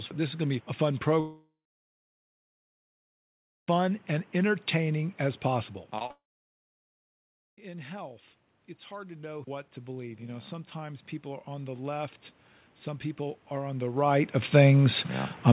this is going to be a fun program fun and entertaining as possible. All In health, it's hard to know what to believe. You know, yeah. sometimes people are on the left, some people are on the right of things. Yeah. Um, they